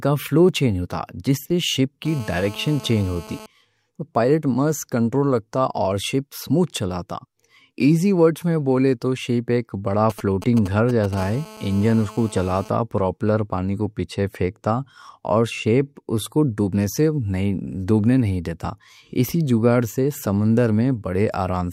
کا فلو چینج ہوتا، جس سے شپ کی ڈائریکشن چینج ہوتی۔ پائلٹ مس کنٹرول لگتا اور شپ سموتھ چلاتا۔ ایزی ورڈز میں بولے تو، شپ ایک بڑا فلوٹنگ گھر جیسا ہے۔ انجن اُس کو چلاتا، پروپلر پانی کو پیچھے پھینکتا، اور شپ اُس کو ڈوبنے نہیں دیتا۔ اسی جگہ سے سمندر میں بڑے آرام